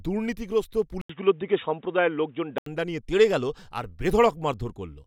দুর্নীতিগ্রস্ত পুলিশগুলোর দিকে সম্প্রদায়ের লোকজন ডাণ্ডা নিয়ে তেড়ে গেল আর বেধড়ক মারধর করল!